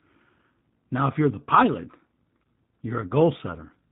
Now, if you're the pilot, you're a goal setter.